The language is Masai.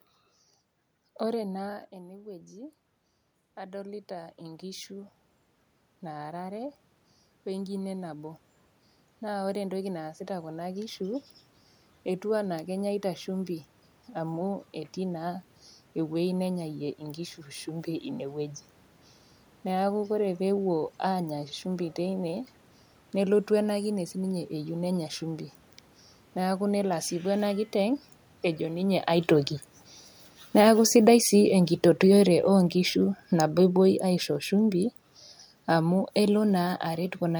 Ore naa ene wueji adolita inkishu naara are, we enkine nabo, naa ore entoki naasita Kuna kiishu, etiu anaa kenyaita shumbi amu etii naa ewueji nanyayie inkishu shumbi ine wueji, neaku ore pee epuo aanya shumbi teine, nelotu ena kine siininye ayou nenya shumbi, neaku nelo aasipu ena kiteng' ejo ninye aitoki . Neaku sidai sii enkitotore oo nkishu nabo ewuoi aisho shumbi amu ewuo naa aret Kuna